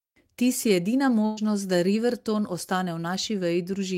Ti si edina možnost, da Riverton ostane v naši veji